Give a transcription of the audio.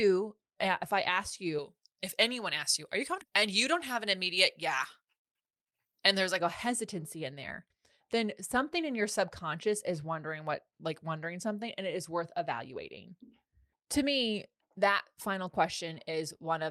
you, if I ask you, if anyone asks you, are you comfortable And you don't have an immediate yeah. And there's like a hesitancy in there then something in your subconscious is wondering what, like wondering something, and it is worth evaluating. To me, that final question is one of